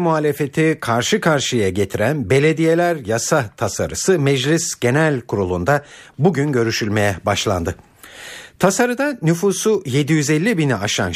muhalefeti karşı karşıya getiren belediyeler yasa tasarısı Meclis Genel Kurulu'nda bugün görüşülmeye başlandı. Tasarıda nüfusu 750 bini aşan